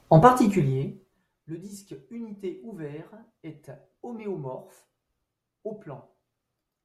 En particulier, le disque unité ouvert est homéomorphe au plan.